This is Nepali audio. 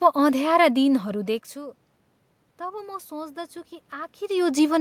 अँध्यारा दिनहरू देख्छु तब म सोच्दछु कि आखिर यो जीवन